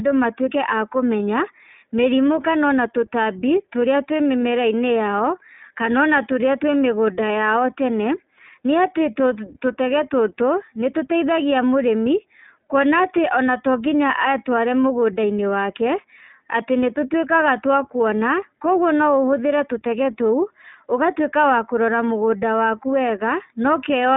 Andũ matuĩke a kũmenya mĩrimũ kana ona tũtambi tũrĩa twĩ mĩmera-inĩ yao, kana ona tũrĩa twĩ mĩgũnda yao tene. Nĩ atĩ tũtege tũtũ, nĩtũteithagia mũrĩmi, kuona atĩ ona tonginya aetware mũgũnda-inĩ wake, atĩ nĩtũtwĩkaga twa kuona. Koguo noũhũthĩre tũtege tũu, ũgatwĩka wa kũrora mũgũnda waku wega nokeonera.